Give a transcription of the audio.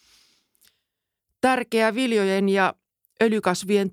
Tärkeä viljojen ja öljykasvien